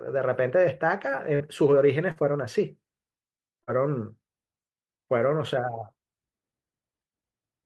de repente destaca, em, sus orígenes fueron así, fueron, fueron, o sea,